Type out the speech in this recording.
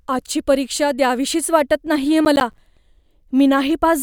आजची परीक्षा द्यावीशीच वाटत नाहीये मला. मी नाही पास